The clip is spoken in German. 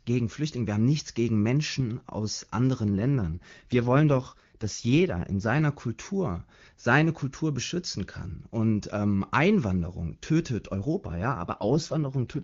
gegen Flüchtlinge, wir haben nichts gegen Menschen aus anderen Ländern. Wir wollen doch, dass jeder in seiner Kultur seine Kultur beschützen kann. Und ähm, Einwanderung tötet Europa, ja, aber Auswanderung tötet